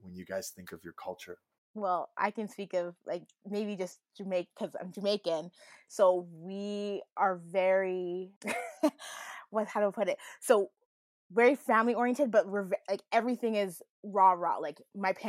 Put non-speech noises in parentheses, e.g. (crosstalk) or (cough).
when you guys think of your culture? Well, I can speak of like maybe just Jamaica because I'm Jamaican. So we are very, (laughs) what, how do I put it? So very family oriented, but we're like everything is raw, raw. Like my